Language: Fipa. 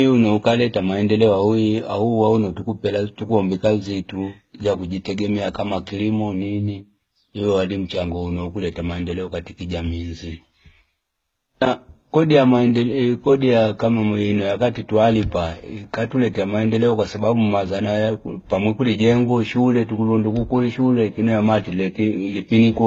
wuna ukaleta maendelewa. Ahu wau no tukupela, tukuombikazi itu, ya kujitegemiya kama kilimo niini. Yowadi mchango wuna ukuleta maendelewa kati kijamisi. Na kodi ya maendelewa, kodi ya kama moino, yakati tualipa, katuletea maendelewa kwa sababu mmazana ya pamukuli jengo, shule, tukulundu kukuli shule, kino ya matile, kini